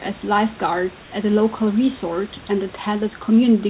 as lifeguards at a local resort and attended community